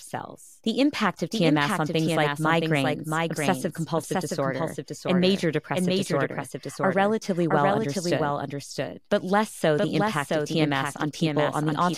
cells the impact of TMS on things like migraines, obsessive compulsive disorder, and major depressive disorder are relatively well understood, but less so the impact of TMS on people